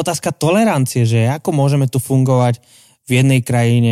otázka tolerancie, že ako môžeme tu fungovať v jednej krajine